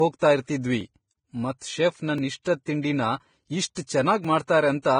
ಹೋಗ್ತಾ ಇರ್ತಿದ್ದ್ವಿ ಮತ್ ಶೆಫ್ ನನ್ ಇಷ್ಟದ್ ತಿಂಡಿನ ಇಷ್ಟ್ ಚೆನ್ನಾಗ್ ಮಾಡ್ತಾರೆ ಅಂತ